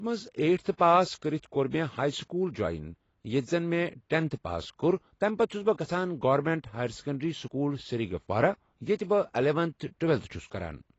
منٛز eighth pass کٔرِتھ کوٚر مےٚ ہایی سکوٗل جوٚیِن ییٚتہِ زن مےٚ ٹٮ۪نتھٕ پاس کوٚر تمہِ پتہٕ چھس بہٕ گژھان government higher secondary school Srigufwara ییٚتہِ بہٕ اِلٮ۪ونتھٕ ٹُوٮ۪لتھٕ چھس کَران